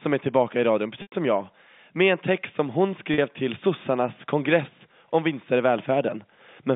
som är tillbaka i radion, precis som jag, med en text som hon skrev till sossarnas kongress om vinster i välfärden. Men